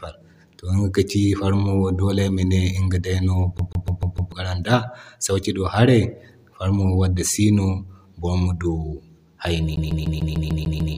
far. To ŋga ka ci farmo wo dole ayama ne inga dai no boro dogaran da sauki do haray farmi wadde sino boro ma do hayni,